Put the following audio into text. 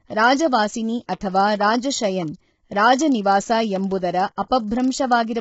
ರಾಜವಾಸಿನಿ ಅಥವಾ ರಾಜಶಯನ್- ರಾಜ ನಿವಾಸ ಎಂಬುದರ ಅಪಭ್ರಂಶವಾಗಿರಬಹುದು.